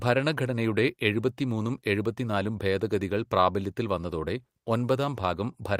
ഭരണഘടനയുടെ എഴുപത്തിമൂന്നും എഴുപത്തിനാലും ഭേദഗതികൾ പ്രാബല്യത്തിൽ വന്നതോടെ, ഒൻപതാം ഭാഗം